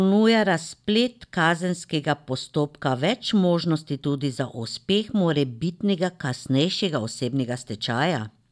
ponuja razplet kazenskega postopka več možnosti tudi za uspeh morebitnega kasnejšega osebnega stečaja?